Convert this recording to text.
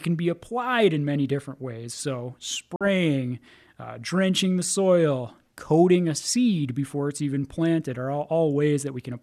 can be applied in many different ways. So spraying uh, drenching the soil, coating a seed before it's even planted are all, all, ways that we can